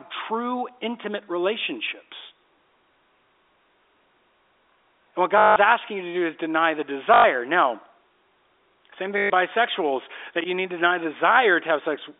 true intimate relationships. And what God is asking you to do is deny the desire. Now, same thing bisexuals, that you need to deny the desire to have sex